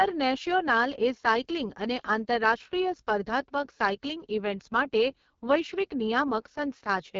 Internationale એ cycling અને આંતરરાષ્ટ્રીય સ્પર્ધાત્મક સાઇકલિંગ ઇવેન્ટ્સ માટે વૈશ્વિક નિયામક સંસ્થા છે.